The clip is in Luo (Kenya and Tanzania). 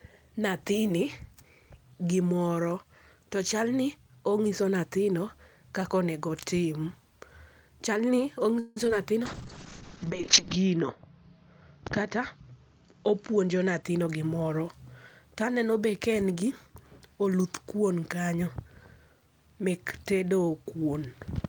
nyathini gimoro to chalni onyiso nyathino kaka onego otim, chal ni onyiso nyathino bech gino kata opuonjo nyathino gimoro. To aneno be kaen gi oluthkuon kanyo mek tedo kuon.